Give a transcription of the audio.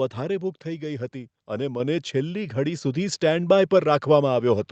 વધારે બુક થઈ ગઈ હતી અને મને છેલ્લી ઘડી સુધી સ્ટેન્ડબાય પર રાખવામાં આવ્યો